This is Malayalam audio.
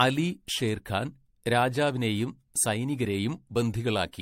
അലി ഷേർഖാൻ രാജാവിനെയും സൈനികരെയും ബന്ദികളാക്കി.